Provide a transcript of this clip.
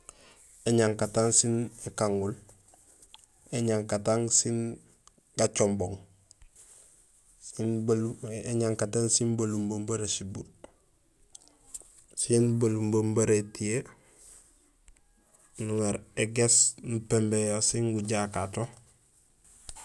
éñankatang sin ékangul éñankatang sin gacombong éñankatang sin balumbung bara sibuur siin balumbung bara étiyee nuŋaar égéés nupimbéén yo sin gujakato